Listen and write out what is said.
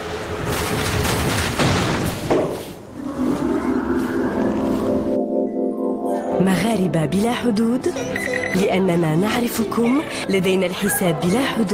مغاربة بلا حدود لأننا نعرفكم لدينا الحساب بلا حدود